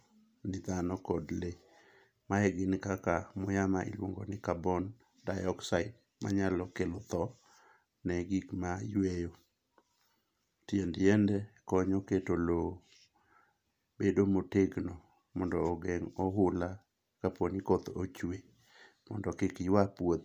ne dhano kod lee, mae gik muya kaka carbon dioxide ma nyalo kelo thoo ne gikma yweyo. Tiend yiende konyo keto loo bedo motegno mondo ogeng' oula kapo ni koth ochwe mondo kik ywa puothe,